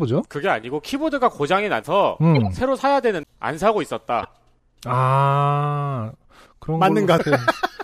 보죠? 그게 아니고 키보드가 고장이 나서 음. 새로 사야 되는데 안 사고 있었다. 아 그런 맞는 가설입니다. 그렇게